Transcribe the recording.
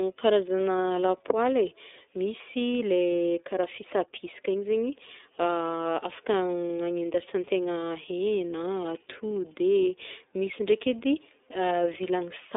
Karazana lapoaly e, misy le karaha fisapisaka igny zegny, afaka hanindasantegna hena a, atody e, misy ndraiky edy, vilany